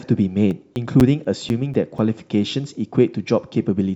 to be made including assuming that qualifications equate to job capabilities